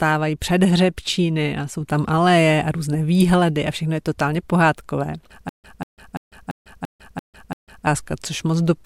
postávají před hřebčíny a jsou tam aleje a různé výhledy a všechno je totálně pohádkové. A procházka, což moc